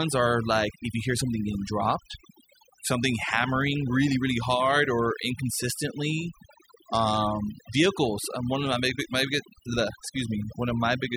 are like if you hear something getting dropped, something hammering really really hard or inconsistently, um, vehicles. Um, one of my, big, my big, excuse me, one of my biggest